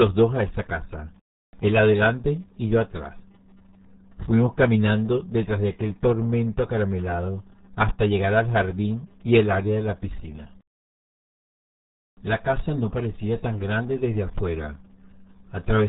los dos a esa casa, él adelante y yo atrás. Fuimos caminando detrás de aquel tormento acaramelado hasta llegar al jardín y el área de la piscina. La casa no parecía tan grande desde afuera. Atravesamos